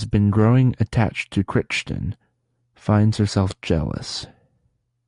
been growing attached to Crichton, finds herself jealous.